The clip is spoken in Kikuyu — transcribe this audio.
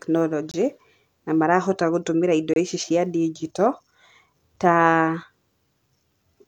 teknorojĩ, na marahota gũtũmĩra indo ici cia ndigito ,ta